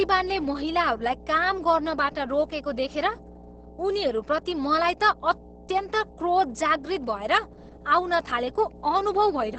तालिबानले महिलाहरूलाई काम गर्नबाट रोकेको देखेर उनीहरूप्रति मलाई त अत्यन्त क्रोध जागृत भएर आउन थालेको अनुभव